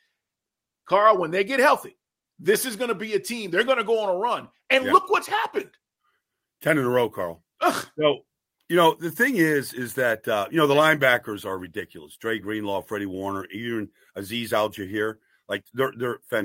Carl, when they get healthy, this is going to be a team. They're going to go on a run. And yeah. look what's happened 10 in a row, Carl. Ugh. So you know, the thing is, is that, uh, you know, the linebackers are ridiculous. Dre Greenlaw, Freddie Warner, even Azeez Al-Shaair. Like, they're, they're